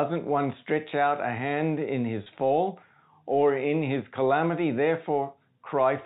doesn't one stretch out a hand in his fall or in his calamity, therefore cry